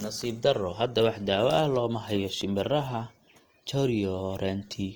Nasiib darro, hadda wax daawo ah looma hayo shinbiraha chorioretinipatiga.